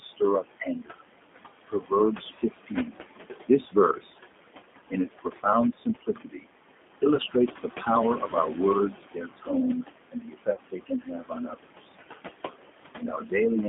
stir up anger. Proverbs 15. This verse, in its profound simplicity, illustrates the power of our words, their tone, and the effect they can have on others. In our daily